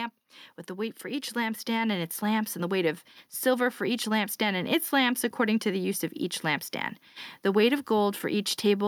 with the weight for each lampstand and its lamps, and the weight of silver for each lampstand and its lamps, according to the use of each lampstand. The weight of gold for each table